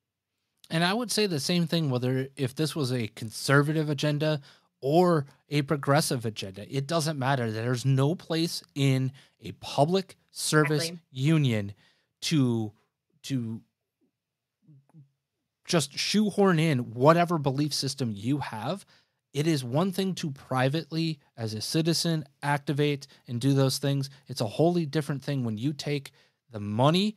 and i would say the same thing whether if this was a conservative agenda or a progressive agenda. It doesn't matter. There's no place in a public service exactly. union to to just shoehorn in whatever belief system you have. It is one thing to privately, as a citizen, activate and do those things. It's a wholly different thing when you take the money